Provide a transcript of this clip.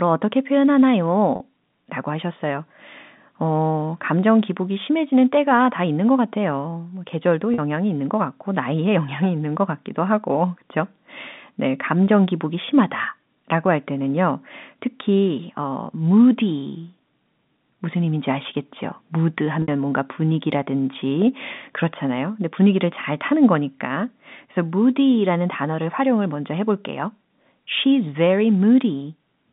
어떻게 표현하나요? 라고 하셨어요. 어, 감정 기복이 심해지는 때가 다 있는 것 같아요. 뭐 계절도 영향이 있는 것 같고, 나이에 영향이 있는 것 같기도 하고, 그쵸? 네, 감정 기복이 심하다. 라고 할 때는요, 특히, 어, moody 무슨 의미인지 아시겠죠? 무드 하면 뭔가 분위기라든지 그렇잖아요. 근데 분위기를 잘 타는 거니까. 그래서 moody라는 단어를 활용을 먼저 해볼게요. She's very moody.